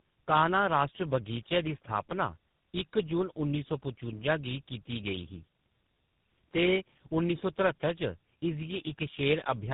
कान्हा राश्ट्री बगीचै दी स्थापना इक जून, उन्नी सौ पचुंजा गी कीती गेई ही ते उन्नी सौ तरह्त्तर च इसगी इक शेर